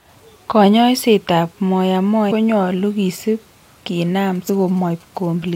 Konyoiset ap Moyamoya konyolu kisip kinam sikomoip